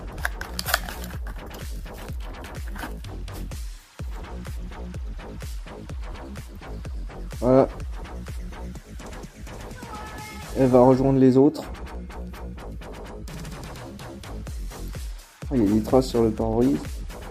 Voilà, elle va rejoindre les autres. Ah, il y a des traces sur le pare-brise.